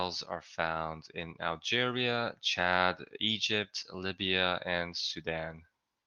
are found in Algeria, Chad, Egypt, Libya and Sudan.